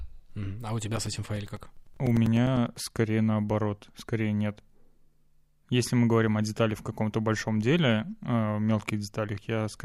Mm-hmm. А у тебя с этим файл как? У меня скорее наоборот, скорее нет. Если мы говорим о деталях в каком-то большом деле, э, в мелких деталях, я скорее